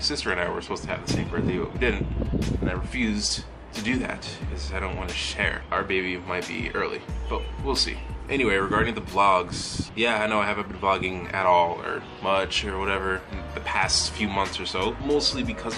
sister and I were supposed to have the same birthday, but we didn't. And I refused to do that is I don't want to share. Our baby might be early, but we'll see. Anyway, regarding the vlogs, yeah, I know I haven't been vlogging at all or much or whatever the past few months or so, mostly because